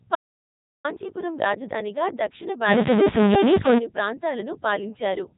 కాంచీపురం రాజధానిగా దక్షిణ భారతదేశంలోని కొన్ని ప్రాంతాలను పాలించారు.